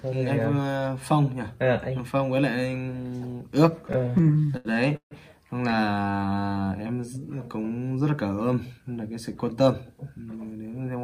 thôi anh à. phong nhỉ à, anh phong với lại anh ước à. đấy không là em cũng rất là cảm ơn là cái sự quan tâm nếu em